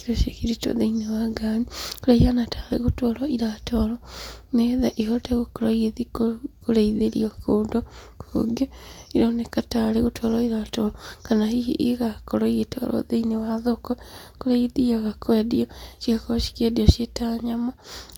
ciĩkĩrĩtwo thĩinĩ wa ngari, kũrĩa ihana tarĩ gũtwarwo iratwarwo nĩgetha ihote gũkorwo igĩthiĩ kũrĩithĩrio kũndũ kũngĩ, ironeka tarĩ gũtwarwo iratwarwo, kana hihi igakorwo igĩtwarwo thĩinĩ wa thoko, kũrĩa ithiaga kwendio, cigakorwo cikĩendio ciĩta nyama